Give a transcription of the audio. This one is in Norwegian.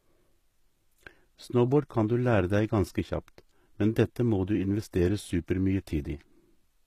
Snowboard kan du lære deg ganske kjapt, men dette må du investere supermye tid i.